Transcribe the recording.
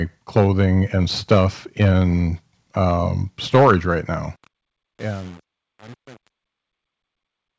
clothing and stuff in um, storage right now, and I'm thinking about the fact that you know